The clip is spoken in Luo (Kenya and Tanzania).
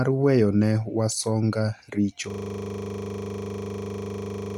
weyo ne Wasonga richo,